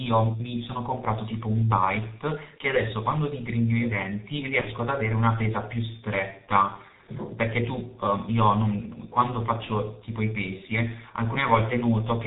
io mi sono comprato tipo un bite che adesso quando digrigno i denti riesco ad avere una pesa più stretta. Perché tu, eh, io non- quando faccio tipo i pesi, eh, Alcune volte noto